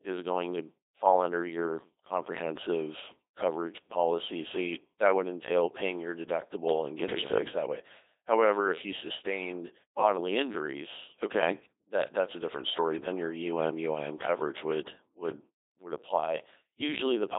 is going to fall under your comprehensive coverage policy. So you, that would entail paying your deductible and getting Understood. it fixed that way. However, if you sustained bodily injuries, okay, that that's a different story. Then your UM UIM coverage would would would apply. Usually, the